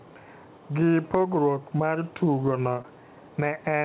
gi pogruok mar tugo no ne en